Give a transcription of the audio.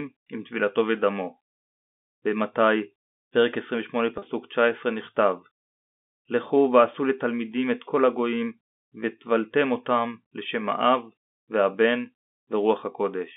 עם טבילתו ודמו. במתי, פרק 28 פסוק 19 נכתב לכו ועשו לתלמידים את כל הגויים, וטבלתם אותם לשם האב והבן ורוח הקודש.